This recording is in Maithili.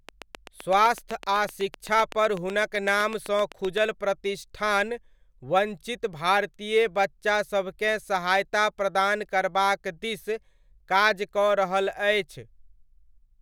स्वास्थ आ शिक्षापर हुनक नामसँ खुजल प्रतिष्ठान वञ्चित भारतीय बच्चासभकेँ सहायता प्रदान करबाक दिस काज कऽ रहल अछि।